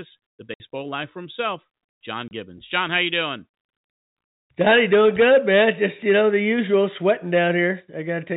the baseball life for himself, John Gibbons. John, how you doing? Donnie, doing good, man. Just you know the usual, sweating down here. I got to tell